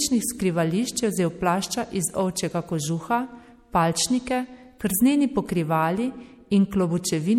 skrivališč je vzel plašča iz ovčjega kožuha, palčnike, krzneni pokrivali in klobučevinaste